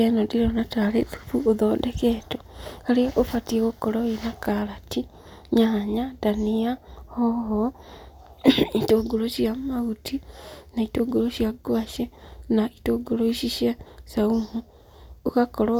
ĩno ndĩrona taarĩ thubu ũthondeketwo, harĩa ũbatie gũkorwo wĩna karati, nyanya, dania, hoho, itũngũrũ cia mahuti na itũngũrũ cia ngwacĩ, na itũngũrũ ici cia saumu. Ũgakorwo